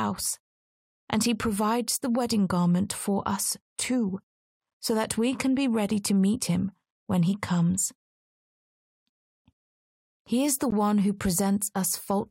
house, and he provides the wedding garment for us too, so that we can be ready to meet him when he comes. He is the one who presents us faultless